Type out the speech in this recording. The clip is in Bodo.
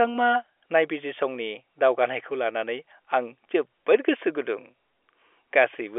नख्रांमा नायबिजिरसंनि दावगानायखौ लानानै आं जोबोद गोसो गुदुं। गासैबो